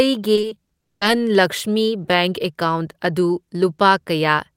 ꯑꯩꯒꯤ ꯙꯟꯂꯛꯁꯃꯤ bank account ꯑꯗꯨ ꯂꯨꯄꯥ ꯀꯌꯥ